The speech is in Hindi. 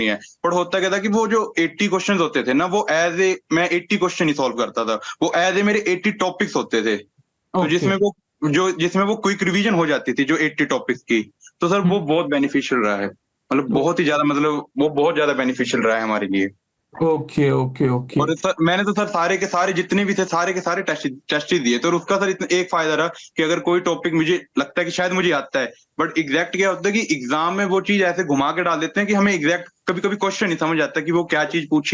है पर होता क्या था कि वो जो 80 क्वेश्चन होते थे ना वो एज ए मैं 80 क्वेश्चन ही सॉल्व करता था वो एज ए मेरे 80 टॉपिक्स होते थे तो जिसमें वो जो जिसमें वो क्विक रिवीजन हो जाती थी जो एट्टी टॉपिक्स की तो सर वो हम्म। बहुत बेनिफिशियल रहा है मतलब बहुत ही ज्यादा मतलब वो बहुत ज्यादा बेनिफिशियल रहा है हमारे लिए ओके ओके ओके और सर मैंने तो सर सारे के सारे जितने भी थे सारे के सारे टेस्ट टेस्ट ही दिए तो उसका सर इतना एक फायदा रहा कि अगर कोई टॉपिक मुझे लगता है कि शायद मुझे आता है बट एग्जैक्ट क्या होता है कि एग्जाम में वो चीज ऐसे घुमा के डाल देते हैं कि हमें एग्जैक्ट कभी कभी क्वेश्चन नहीं समझ आता कि वो क्या चीज पूछी